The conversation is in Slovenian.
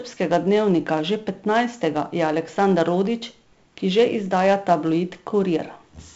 srbskega dnevnika, že petnajstega, je Aleksandar Rodić, ki že izdaja tabloid Kurir.